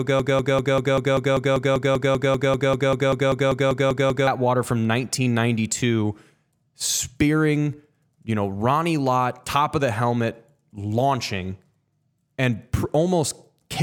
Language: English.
Atwater from 1992 spearing, you know, Ronnie Lott, top of the helmet, launching, and pr- almost